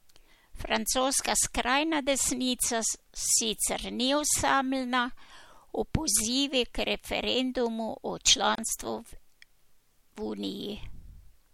Francoska skrajna desnica sicer ni osamljena v pozivi k referendumu o članstvu v Uniji.